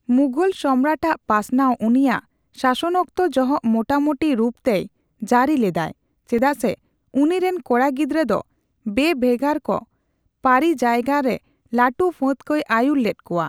ᱢᱩᱜᱚᱞ ᱥᱚᱢᱨᱟᱡᱽ ᱟᱜ ᱯᱟᱥᱱᱟᱣ ᱩᱱᱤᱭᱟᱜ ᱥᱟᱥᱚᱱᱚᱠᱛᱚ ᱡᱚᱦᱚᱜ ᱢᱚᱴᱟᱢᱩᱴᱤ ᱨᱩᱯ ᱛᱮᱭ ᱡᱟᱹᱨᱤ ᱞᱮᱫᱟᱭ ᱪᱮᱫᱟᱜ ᱥᱮ ᱩᱱᱤ ᱨᱤᱱ ᱠᱚᱲᱟ ᱜᱤᱫᱽᱨᱟᱹ ᱫᱚ ᱵᱮᱼᱵᱷᱮᱜᱟᱨ ᱠᱟ, ᱯᱟᱹᱨᱤᱡᱟᱭᱜᱟ ᱨᱮ ᱞᱟᱹᱴᱩ ᱯᱷᱟᱹᱫᱽ ᱠᱚᱭ ᱟᱹᱭᱩᱨ ᱞᱮᱫ ᱠᱚᱣᱟ᱾